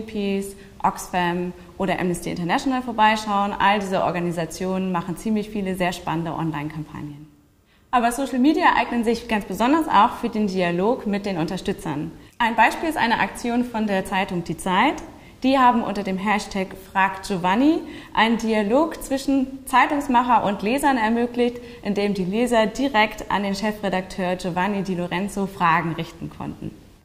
Greenpeace, Oxfam oder Amnesty International vorbeischauen. All diese Organisationen machen ziemlich viele sehr spannende Online-Kampagnen. Aber Social Media eignen sich ganz besonders auch für den Dialog mit den Unterstützern. Ein Beispiel ist eine Aktion von der Zeitung Die Zeit. Die haben unter dem Hashtag Frag Giovanni einen Dialog zwischen Zeitungsmacher und Lesern ermöglicht, in dem die Leser direkt an den Chefredakteur Giovanni Di Lorenzo Fragen richten konnten.